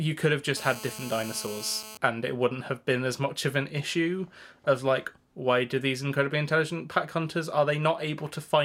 You could have just had different dinosaurs and it wouldn't have been as much of an issue of like why do these incredibly intelligent pack hunters are they not able to find